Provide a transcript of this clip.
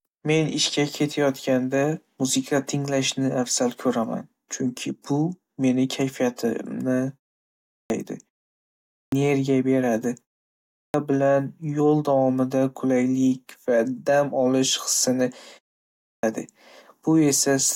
Men ishga ketayotganda musiqa tinglashni afzal ko'raman, chunki bu meni kayfiyatimni yaxshilaydi energiya beradi. bilan yo'l davomida qulaylik va dam olish hissini yaratadi, bu esa